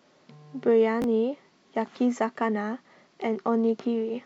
Biryani Yakizakana and Onigiri